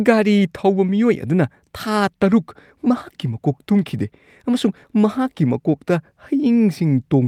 ꯒꯥꯔꯤ ꯊꯧꯕ ꯃꯤꯑꯣꯏ ꯑꯗꯨꯅ ꯊꯥ ꯇꯔꯨꯛ ꯃꯍꯥꯛꯀꯤ ꯃꯀꯣꯛ ꯇꯨꯝꯈꯤꯗꯦ ꯑꯃꯁꯨꯡ ꯃꯍꯥꯛꯀꯤ ꯃꯀꯣꯛꯇ ꯍꯌꯤꯡꯁꯤꯡ